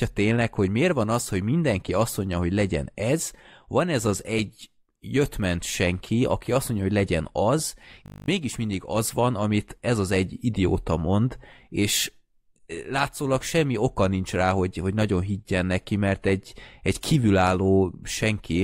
tényleg, hogy miért van az, hogy mindenki azt mondja, hogy legyen ez, van ez az egy jött ment senki, aki azt mondja, hogy legyen az, és mégis mindig az van, amit ez az egy idióta mond, és eh, látszólag semmi oka nincs rá, hogy, hogy nagyon higgyen neki, mert egy, egy kívülálló senki,